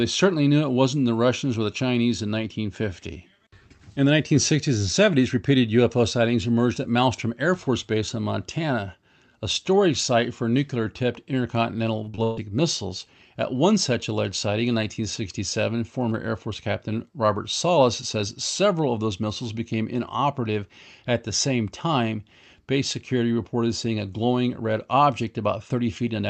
they certainly knew it wasn't the Russians or the Chinese in 1950. In the 1960s and 70s, repeated UFO sightings emerged at Malmstrom Air Force Base in Montana, a storage site for nuclear tipped intercontinental ballistic missiles. At one such alleged sighting in 1967, former Air Force Captain Robert Salas says several of those missiles became inoperative at the same time Base security reported seeing a glowing red object about 30 feet in